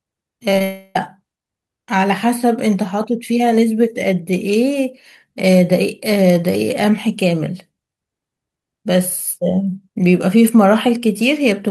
آه، على حسب انت حاطط فيها نسبة قد ايه آه، دقيق آه، دقيق قمح كامل بس آه، بيبقى فيه في مراحل كتير هي بتبقى